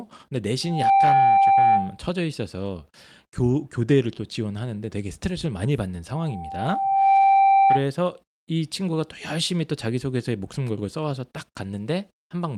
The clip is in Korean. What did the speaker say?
근데 내신이 약간 조금 처져 있어서 교, 교대를 또 지원하는데 되게 스트레스를 많이 받는 상황입니다. 그래서 이 친구가 또 열심히 또 자기소개서에 목숨 걸고 써와서 딱 갔는데 한 방